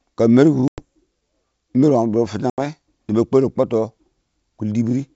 kə mɪ mari kʊ niba kwər dɪ kwatʊ yɛlshiyɛ mɔ shʊbbi wangɪn bwɛl fʊn shɛngɛ mɛ kʊl dɪbɪr dɪ